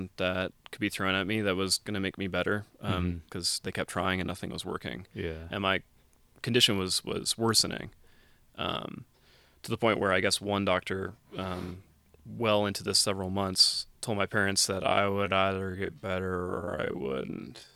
that could be thrown at me that was going to make me better because um, mm-hmm. they kept trying and nothing was working. Yeah, and my condition was was worsening um, to the point where I guess one doctor, um, well into this several months, told my parents that I would either get better or I wouldn't.